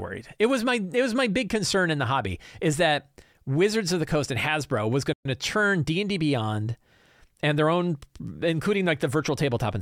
worried. It was my it was my big concern in the hobby is that Wizards of the Coast and Hasbro was going to turn D and D Beyond and their own, including like the virtual tabletop and